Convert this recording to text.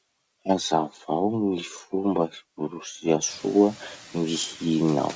Hazavao gny fomba fiborosia soa gny hinao.